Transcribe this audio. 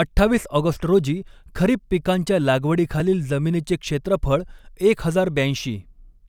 अठ्ठावीस ऑगस्ट रोजी खरीप पिकांच्या लागवडीखालील जमिनीचे क्षेत्रफळ एक हजार ब्याऐंशी.